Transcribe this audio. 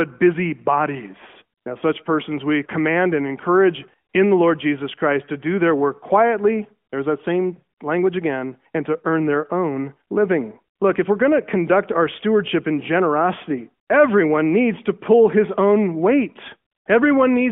but busy bodies. Now, such persons we command and encourage in the Lord Jesus Christ to do their work quietly. There's that same language again, and to earn their own living. Look, if we're going to conduct our stewardship in generosity, everyone needs to pull his own weight. Everyone needs